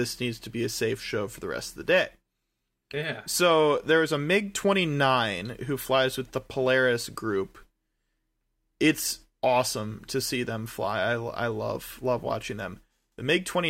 this needs to be a safe show for the rest of the day. Yeah. So there is a MiG 29 who flies with the Polaris group. It's awesome to see them fly. I, I love love watching them. The MiG